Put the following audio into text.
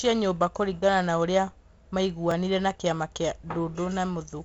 cia nyũmba kũringana na ũrĩa maiguanĩire na kĩama kĩa Ndundu na Mũthoko.